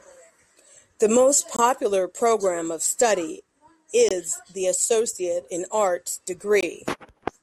The most popular program of study is the associate in arts degree.